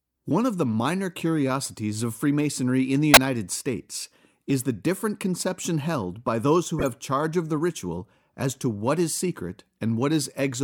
One of the minor curiosities of Freemasonry in the United States is the different conception held by those who have charge of the ritual as to what is secret and what is